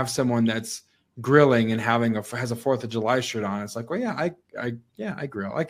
someone that's grilling and having a has a Fourth of July shirt on. It's like, well, yeah, I, I, yeah, I grill. I